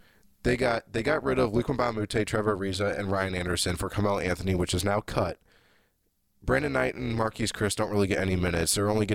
They got they got rid of Luc Mbah a Moute, Trevor Ariza, and Ryan Anderson for Carmelo Anthony, which is now cut. Brandon Knight and Marquese Chriss don't really get any minutes. They're only